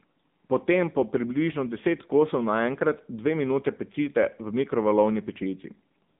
Potem po približno deset kosov naenkrat dve minuti pecite v mikrovalovni pečici.